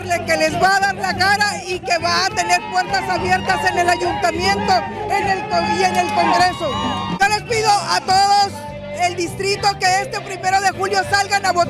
que les va a dar la cara y que va a tener puertas abiertas en el ayuntamiento en el, y en el Congreso. Yo les pido a todos el distrito que este primero de julio salgan a